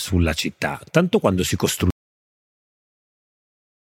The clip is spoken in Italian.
sulla città, tanto quando si costruisce eh,